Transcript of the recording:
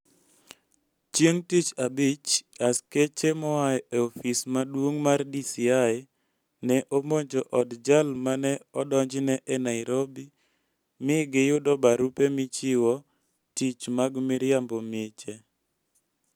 Chieng' Tich Abich, askeche moa e ofis maduong' mar DCI ne omonjo od jal ma ne odonjne e Nairobi mi giyudo barupe michiwo tich mag miriambo miche.